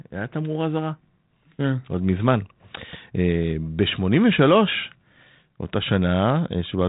היה תמרור אזהרה. yeah. כן. עוד מזמן. אה, ב-83, אותה שנה אה, שבה